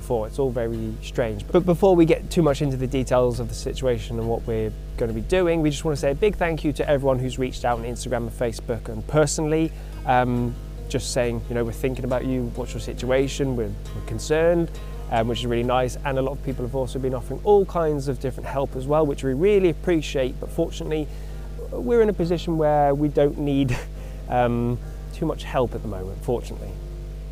before. It's all very strange. But before we get too much into the details of the situation and what we're going to be doing, we just want to say a big thank you to everyone who's reached out on Instagram and Facebook and personally. Um, just saying, you know, we're thinking about you, what's your situation, we're, we're concerned, um, which is really nice. And a lot of people have also been offering all kinds of different help as well, which we really appreciate. But fortunately, we're in a position where we don't need um, too much help at the moment, fortunately.